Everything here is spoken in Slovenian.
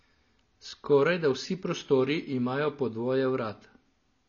Skorajda vsi prostori imajo po dvoje vrat.